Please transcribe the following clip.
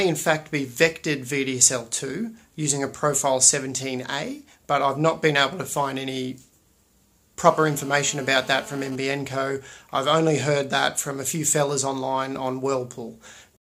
in fact be vectored VDSL 2 using a profile 17A, but I've not been able to find any proper information about that from NBN Co. I've only heard that from a few fellas online on Whirlpool.